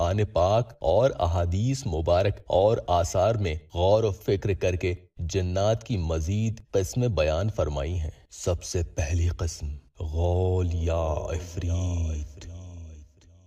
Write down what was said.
قرآن پاک اور احادیث مبارک اور آثار میں غور و فکر کر کے جنات کی مزید قسم بیان فرمائی ہیں سب سے پہلی قسم غول یا